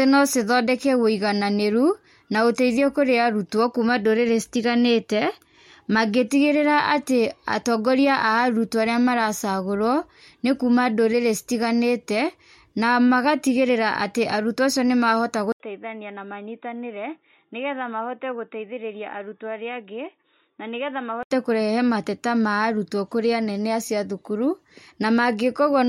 no cithondeke wĩigananĩru, na ũteithio kũrĩ arutwo kuma ndũrirĩ citiganĩte, mangĩtigĩrĩra atĩ, atongoria a arutwo arĩa maracagũrwo nĩ kuma ndũrĩrĩ citiganĩte, na magatigĩrĩra atĩ arutwo acio nĩ mahota gũteithania na manyitanĩre, nĩ getha mahote gũteithĩrĩria arutwo arĩa angĩ, na nĩgetha mahote kũrehe mateta ma arutwo kũrĩ anene acio a thukuru, na mangĩka ũguo